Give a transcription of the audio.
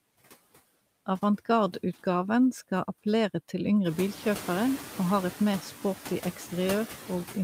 Avantgarde-utgaven skal appellere til yngre bilkjøpere og har et mer sporty eksteriør og